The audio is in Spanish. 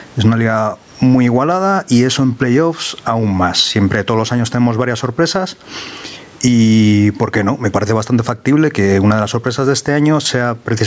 Es una liga muy igualada y eso en playoffs aún más. Siempre todos los años tenemos varias sorpresas y, ¿por qué no? Me parece bastante factible que una de las sorpresas de este año sea